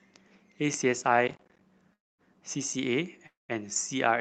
A C S I C C A and C R